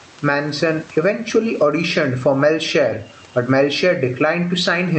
Manson eventually auditioned for Melcher, but Melcher declined to sign